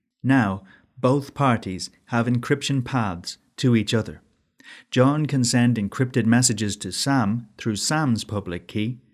Now, both parties have encryption paths to each other. John can send encrypted messages to Sam through Sam's public key,